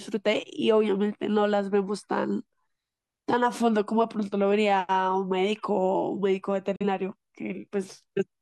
disfruté y obviamente no las vemos tan tan a fondo como de pronto lo vería a un médico o un médico veterinario, que pues